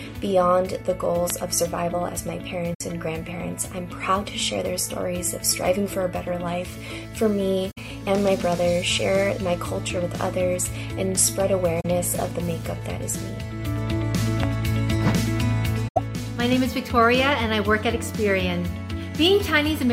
beyond the goals of survival as my parents and grandparents. I'm proud to share their stories of striving for a better life for me and my brother, share my culture with others, and spread awareness of the makeup that is me. My name is Victoria and I work at Experian. Being Chinese